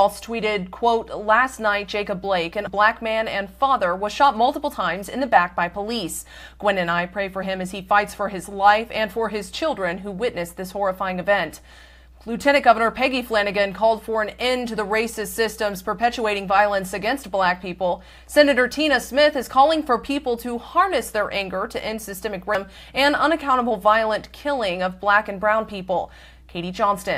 Walz tweeted, quote, last night Jacob Blake, an black man and father, was shot multiple times in the back by police. Gwen and I pray for him as he fights for his life and for his children who witnessed this horrifying event. Lieutenant Governor Peggy Flanagan called for an end to the racist systems perpetuating violence against black people. Senator Tina Smith is calling for people to harness their anger to end systemic racism and unaccountable violent killing of black and brown people. Katie Johnston